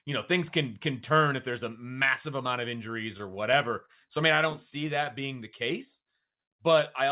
you know, things can can turn if there's a massive amount of injuries or whatever. So, I mean, I don't see that being the case, but I